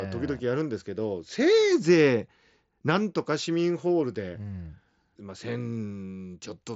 時々やるんですけど、えー、せいぜいなんとか市民ホールで、うん、まあ1,000ちょっと